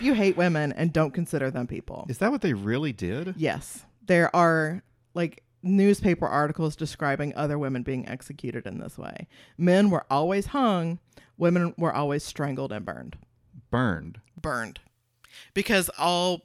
you hate women and don't consider them people. Is that what they really did? Yes. There are like newspaper articles describing other women being executed in this way. Men were always hung, women were always strangled and burned. Burned. Burned because all